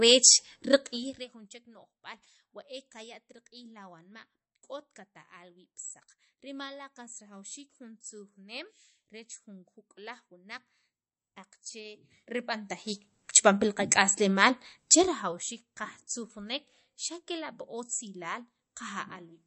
reech riq'iij re jun chek no'jb'aal wa e kaya't riq'iij awanma' k'ot kata al wii pi saq rimal la qas rajawxiik jun tzujneem reech jun k'ulaj wunaq aqache' rib'antajiik chipaam qak'aslemaal che rajaswxiik katzujnek xa' kela' pi otzilaal kaja'al wii'